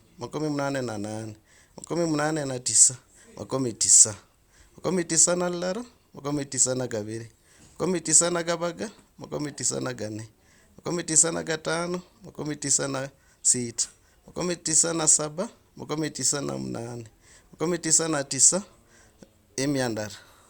makumi na munane na munane, makumi munane na tisa, makumi tisa, makumi tisa na lilala, makumi tisa na gaviri, makumi tisa na gavaga, makumi tisa na ganne, makumi tisa na katano, makumi tisa na sita, makumi tisa na saba, makumi tisa na munane, makumi tisa na tisa, emia ndara.